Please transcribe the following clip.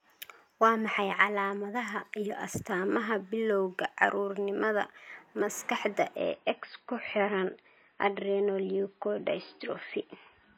Waa maxay calaamadaha iyo astaamaha bilawga caruurnimada maskaxda ee X ku xidhan adrenoleukodystrophy?